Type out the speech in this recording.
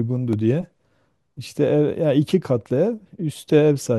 uygundu diye. İşte ev, ya iki katlı ev. Üstte ev sahibi